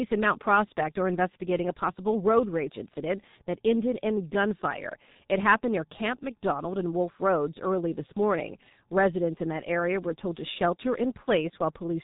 in Mount Prospect are investigating a possible road rage incident that ended in gunfire. It happened near Camp McDonald and Wolf Roads early this morning. Residents in that area were told to shelter in place while police